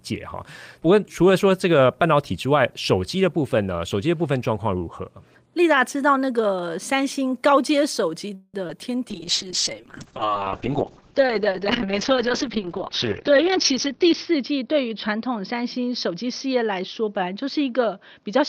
解哈。不过除了说这个半导体之外，手机的部分呢？手机的部分状况如何？丽达知道那个三星高阶手机的天敌是谁吗？啊，苹果。对对对，没错，就是苹果。是对，因为其实第四季对于传统三星手机事业来说，本来就是一个比较